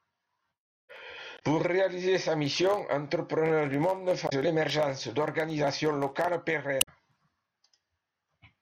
Pour réaliser sa mission, Entrepreneurs du Monde favorise l’émergence d’organisations locales pérennes.